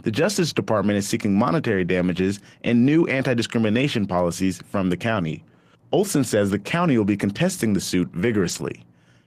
The Justice Department is seeking monetary damages and new anti discrimination policies from the county. Olson says the county will be contesting the suit vigorously.